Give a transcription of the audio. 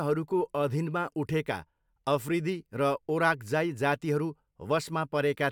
अधीनमा उठेका अफ्रिदी र ओराक्जाई जातिहरू वशमा परेका